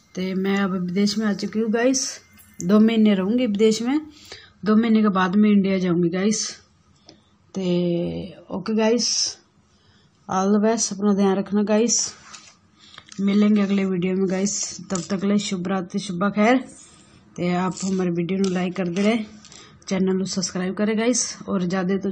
तो मैं अब विदेश में आ चुकी हूँ गाइस दो महीने रहूँगी विदेश में दो महीने के बाद में इंडिया जाऊँगी गाइस तो okay guys all the best अपना ध्यान रखना गाइस मिलेंगे अगले वीडियो में गाइस तब तक ले शुभ रात्रि शुभ खैर तो आप हमारे वीडियो में लाइक दे रहे चैनल को सब्सक्राइब करें गाइस और ज़्यादा तो